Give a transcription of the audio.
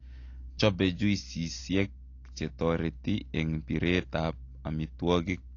Chobe juicisiek chetoreti eng' pireet ab omitwogik